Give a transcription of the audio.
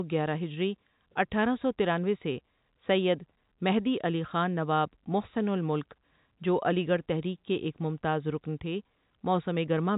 گیرہ ہجری اٹھارہ سو ترانوے سے سیّد مہدی علی خان نواب محسن الملک جوعلی گڑھ تحریک کے ایک ممتاز رکن تھے موسم گرما